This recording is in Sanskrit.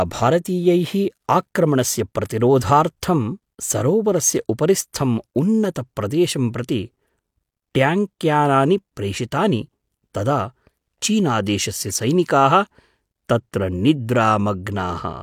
भारतीयैः आक्रमणस्य प्रतिरोधार्थं सरोवरस्य उपरिस्थम् उन्नतप्रदेशं प्रति ट्याङ्क्यानानि प्रेषितानि तदा चीनादेशस्य सैनिकाः तत्र निद्रामग्नाः